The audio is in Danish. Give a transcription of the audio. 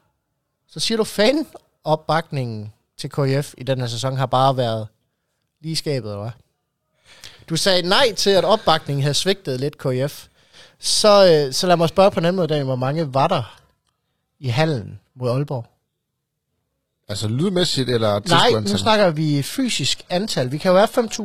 så siger du, fan opbakningen til KF i den her sæson har bare været lige skabet, eller hvad? Du sagde nej til, at opbakningen havde svigtet lidt KF. Så, øh, så lad mig spørge på en anden måde, Daniel, hvor mange var der i hallen mod Aalborg? Altså lydmæssigt eller Nej, nu snakker vi fysisk antal. Vi kan jo være